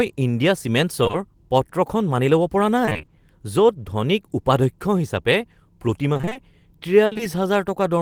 India চিমেণ্টছৰ পত্ৰখন মানি ল'ব পৰা নাই য'ত ধোনীক উপাধ্যক্ষ হিচাপে প্ৰতি মাহে ৪৩,০০০ টকা